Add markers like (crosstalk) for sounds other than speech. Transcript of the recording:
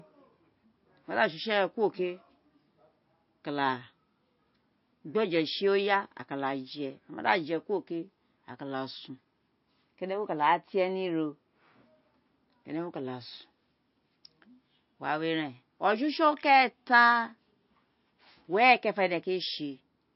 wo ma da sé use re̱ kuro ké a ka da gbe oje si (unintelligible) a ka da je̱, e̱ne̱ ma da je̱ kuro ke̱, aka da sun kenekun ka da te emi ro, kenekun ka da sun wa wé ren, ojo use̱ okeeta were̱ kerenfo ene kpe se̱